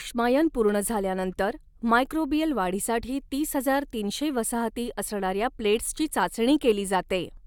ऊष्मायन पूर्ण झाल्यानंतर मायक्रोबिअल वाढीसाठी तीस हजार तीनशे वसाहती असणाऱ्या प्लेट्सची चाचणी केली जाते.